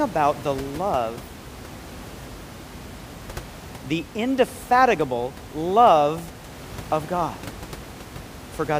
about the love, the indefatigable love of God for God's